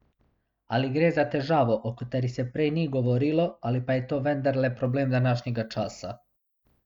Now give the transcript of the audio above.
Ali gre za težavo, o kateri se prej ni govorilo, ali pa je to vendarle problem današnjega časa?